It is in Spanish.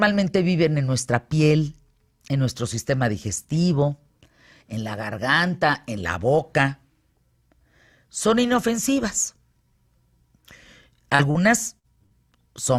normalmente viven en nuestra piel, en nuestro sistema digestivo, en la garganta, en la boca, son inofensivas. Algunas son